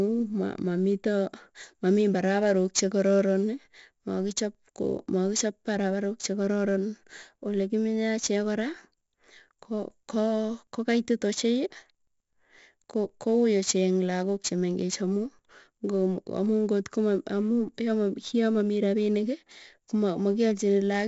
amuu ma mamito, mamii mbaraparok chekaroroni, makichop koo makichop paraparok chekaroron. Olekimenye achek kora ko koo kaitit ochei ko koui ochei eng lagook chemengech amuu, ngo amu ngotko mami yamamii rapiniki koma makialchini laak